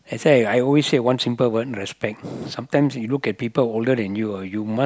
that's why I always say one simple word respect sometimes you look at people older than you ah you must